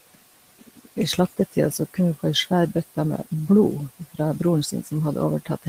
I slaktetida så kunne hun få ei svær bøtte med blod ifra broren sin, som hadde overtatt